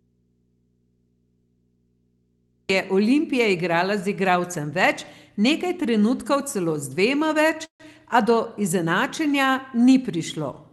je Olimpija igrala z igralcem več, nekaj trenutkov celo z dvema več, a do izenačenja ni prišlo.